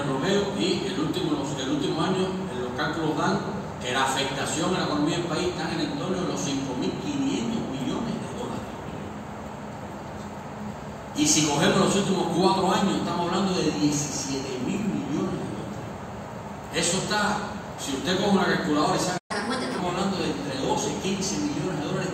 al rodeo y el último, el último año eh, los cálculos dan que la afectación a la economía del país está en el entorno de los 5.500 millones de dólares. Y si cogemos los últimos cuatro años, estamos hablando de 17.000 millones de dólares. Eso está, si usted coge una calculadora y saca la cuenta, estamos hablando de entre 12 y 15 millones de dólares